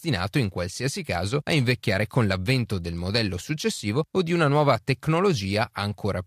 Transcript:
destinato in qualsiasi caso a invecchiare con l'avvento del modello successivo o di una nuova tecnologia ancora